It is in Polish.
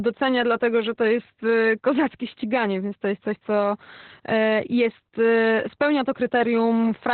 docenia, dlatego że to jest y, kozackie ściganie, więc to jest coś, co jest, spełnia to kryterium frajdy